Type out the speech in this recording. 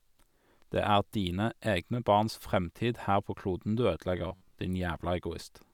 Det er dine egne barns fremtid her på kloden du ødelegger, din jævla egoist.